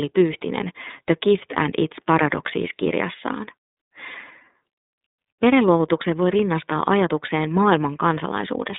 Pyyhtinen The Gift and Its Paradoxies kirjassaan. Verenluovutuksen voi rinnastaa ajatukseen maailman kansalaisuudesta,